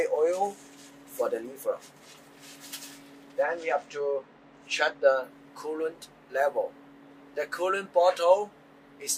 oil for the reefer. Then we have to check the coolant level. The coolant bottle is